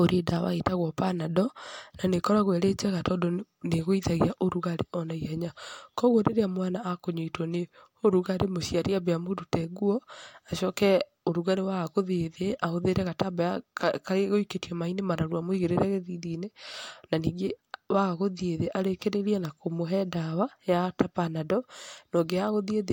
kũrĩ ndawa ĩtagwo panando, na nĩ ĩkoragwo ĩrĩ njega tondũ nĩ ĩgũithagia ũrugarĩ onaihenya. Kũguo rĩrĩa mwana akũnyitwo nĩ ũrugarĩ mũciari ambe amũrute nguo, acoke ũrugarĩ waga gũthiĩ thĩ, ahũthĩre gatambaya karĩa egũikĩtie maaĩ-inĩ mararu amũigĩrĩre gĩthithi-inĩ, na ningĩ waga gũthiĩ thĩ arĩkĩrĩrie na kũmũhe ndawa, ya ta Panadol. Na ũngĩaga gũthiĩ thĩ